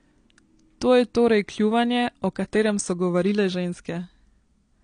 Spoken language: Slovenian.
To je torej kljuvanje, o katerem so govorile ženske.